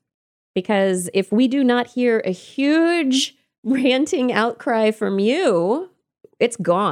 Because if we do not hear a huge ranting outcry from you, it's gone.